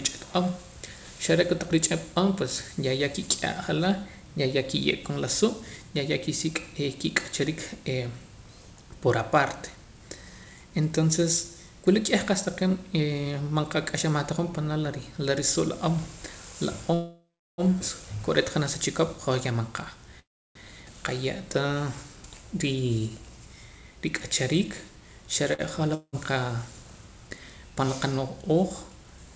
rich'eet om xa re' kotaq rich'eet om pues yaya ki'k'ejala yaya nkiye'koon la suuq yaya nkisik' kik'achariik eh por aparte entonces wila k'eh qa'sa taqee' eh man qak'axamaj ta hoj panaa' la panaa' la risuuq' la om la om kore'eet janaj sa chikop hoj man yah qa qaye'ta rii rik'achariik xa re' hoj la qaa pan la qano'ooj